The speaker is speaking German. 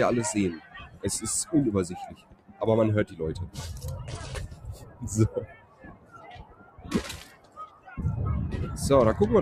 alles sehen. Es ist unübersichtlich. Aber man hört die Leute. So. So, da gucken wir